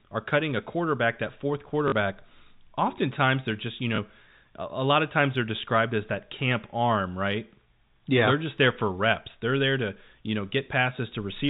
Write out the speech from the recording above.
are cutting a quarterback, that fourth quarterback, oftentimes they're just, you know, a lot of times they're described as that camp arm, right? Yeah. They're just there for reps. They're there to, you know, get passes to receivers,